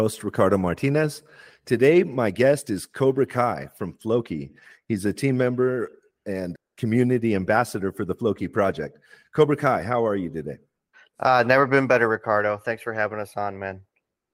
host, Ricardo Martinez. Today, my guest is Cobra Kai from Floki. He's a team member and community ambassador for the Floki project. Cobra Kai, how are you today? Uh, never been better, Ricardo. Thanks for having us on, man.